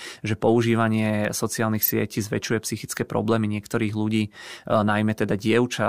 že používanie sociálnych sietí zväčšuje psychické problémy niektorých ľudí, najmä teda dievčat,